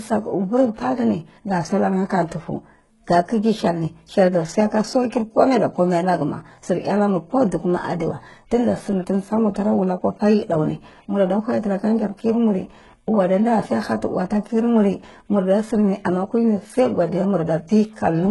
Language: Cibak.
patwu ga sallar nye ntufuu ga kigye hyel ni hyel da siyaka sauku komai da komai laguma sur iyalamu ko duku ma adiwea tinda sini tin tsamur fara wula kwa fa yidau ni nurada hwaya tera ka n gyar kiyirmjuri uwa dala siya hatti uwata kiyirnuri murda sirni amma kulinini sai yodiya mura pii ka